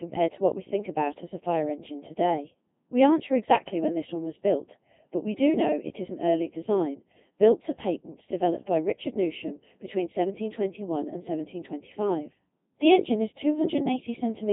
compared to what we think about as a fire engine today. We aren't sure exactly when this one was built, but we do know it is an early design, built to patents developed by Richard Newsham between 1721 and 1725. The engine is 280 centimetres